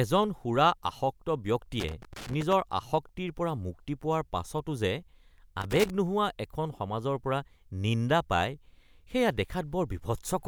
এজন সুৰা আসক্ত ব্যক্তিয়ে নিজৰ আসক্তিৰ পৰা মুক্তি পোৱাৰ পাছতো যে আৱেগ নোহোৱা এখন সমাজৰ পৰা নিন্দা পাই সেয়া দেখাত বৰ বীভৎসকৰ।